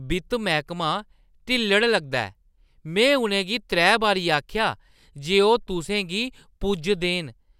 वित्त मैह्कमा ढिल्लड़ लगदा ऐ। में उʼनें गी त्रै बारी आखेआ जे ओह् तुसें गी पुज्ज देन